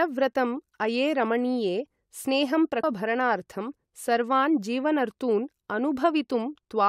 वरव्रतम् अये रमणीये, स्नेहं कुटुम्बभरणार्थं, सर्वान् जीवनर्तून् अनुभवितुं